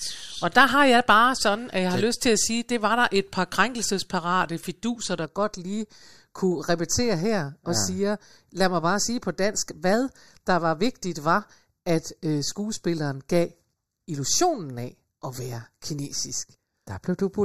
og der har jeg bare sådan, at jeg har den. lyst til at sige, det var der et par krænkelsesparate fiduser, der godt lige kunne repetere her og ja. siger, lad mig bare sige på dansk, hvad der var vigtigt var, at øh, skuespilleren gav illusionen af at være kinesisk. Der blev du